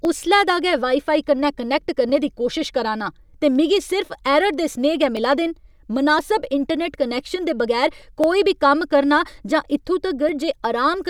उसले दा गै वाई फाई कन्नै कनैक्ट करने दी कोशश करा ना आं, ते मिगी सिर्फ ऐरर दे सनेहे गै मिला दे न। मनासब इंटरनैट्ट कनैक्शन दे बगैर कोई बी कम्म करना जां इत्थूं तगर जे अराम